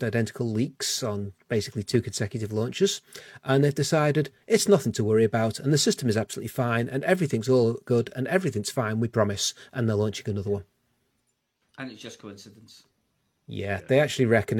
identical leaks on basically two consecutive launches, and they've decided it's nothing to worry about, and the system is absolutely fine, and everything's all good, and everything's fine, we promise, and they're launching another one. And it's just coincidence. Yeah, yeah. they actually reckon